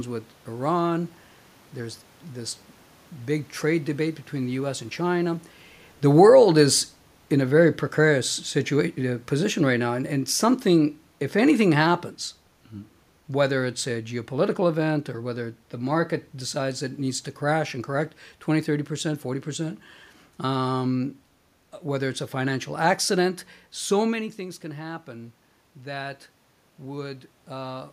with Iran. There's this big trade debate between the U.S. and China. The world is in a very precarious situation uh, position right now, and, and something, if anything happens, mm-hmm. whether it's a geopolitical event or whether the market decides it needs to crash and correct 20, 30%, 40%, um, whether it's a financial accident, so many things can happen that would uh,